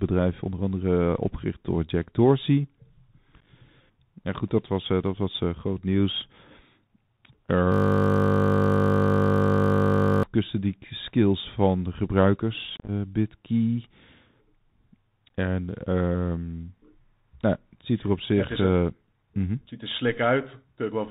bedrijf onder andere opgericht door Jack Dorsey. En goed, dat was, dat was groot nieuws. Ehm, skills van de gebruikers. Bitkey. En um, nou, het ziet er op zich... Eh, mhm. Het, ziet er slik uit. Kun ik wel